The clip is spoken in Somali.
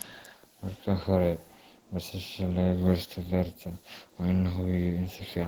Marka hore, marka basasha laga goosto beerta, waa in la hubiyo in si fiican